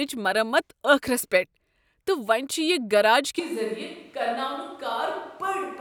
مرمت ٲخرس پیٹھ، تہٕ وۄنۍ چھ یہ گٔراج کہ ذریعہٕ کرناونک کار بٔڈ